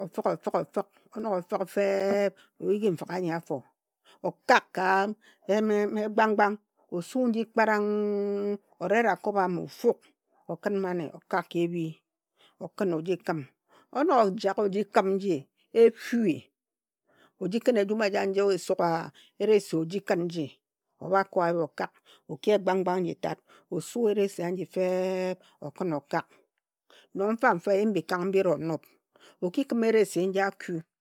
Ofiek, ofiek, ofiek, onog ofiek feeb, oyighi nfiek anyi afo okak ka em me egbangbang, osu nji kpara-ang, orere akob a ma ofuk, o khin mane okag ka ebhi, okhin o ji khim. Onog ojak oji khim nji, efu, o ji khin ejum eja nji esug-a eresi, oji khin nji obha ko ayip okak, okeb egbangban nji tat osu eresi aji feeb, okhin okak. Nong nfa nfa, eyim bi kangh m biro nob, oki khim eresi nji aku,